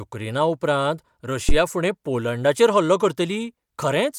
युक्रेना उपरांत रशिया फुडें पोलंडाचेर हल्लो करतली, खरेंच?